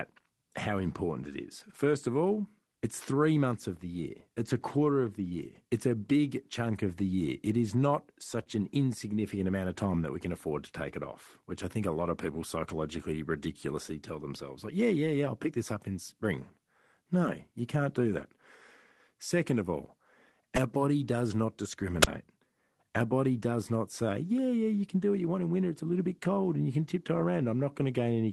how important it is. First of all, it's three months of the year. It's a quarter of the year. It's a big chunk of the year. It is not such an insignificant amount of time that we can afford to take it off, which I think a lot of people psychologically ridiculously tell themselves, like, yeah, yeah, yeah, I'll pick this up in spring. No, you can't do that. Second of all, our body does not discriminate. Our body does not say, yeah, yeah, you can do what you want in winter. It's a little bit cold and you can tiptoe around. I'm not going to gain any